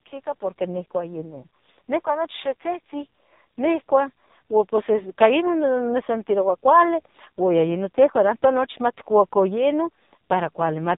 tleca porqui nihcua yeh non, nihcua nochi xihtzitzin nichcua, u pos ica ino nosentiroua cuali ua yeh ino touarato nochi matcuacan yeh non para cuali